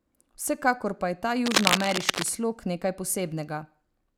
Vsekakor pa je ta južnoameriški slog nekaj posebnega.